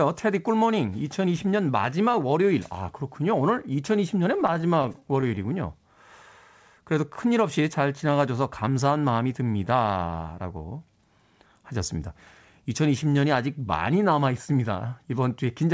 테디 꿀모닝 2020년 마지막 월요일 아 그렇군요. 오늘 2020년의 마지막 월요일이군요. 그래도 큰일 없이 잘 지나가줘서 감사한 마음이 듭니다. 라고 하셨습니다. 2020년이 아직 많이 남아 있습니다. 이번 주에 긴장